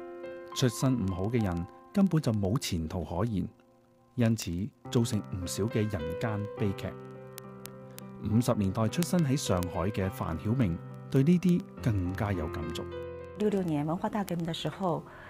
出身唔好嘅人根本就冇前途可言，因此造成唔少嘅人间悲剧。五十年代出生喺上海嘅范晓明对呢啲更加有感触。六六年文化大革命嘅时候，